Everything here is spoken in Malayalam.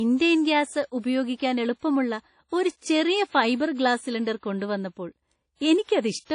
ഇൻഡെയ്ൻ ഗ്യാസ്, ഉപയോഗിക്കാൻ എളുപ്പമുള്ളു ഒരു ചെറിയ ഫൈബർ ഗ്ലാസ് സിലിണ്ടർ കൊണ്ടുവന്നപ്പോൾ എനിക്കത്